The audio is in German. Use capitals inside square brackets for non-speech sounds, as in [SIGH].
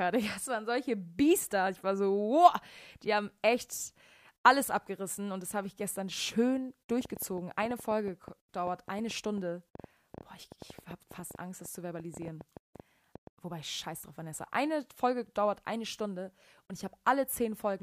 [LAUGHS] das waren solche Biester. Ich war so, wow, die haben echt alles abgerissen und das habe ich gestern schön durchgezogen. Eine Folge dauert eine Stunde. Boah, ich, ich habe fast Angst, das zu verbalisieren. Wobei, scheiß drauf, Vanessa. Eine Folge dauert eine Stunde und ich habe alle zehn Folgen